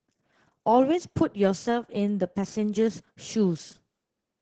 always put yourself in the passenger's shoes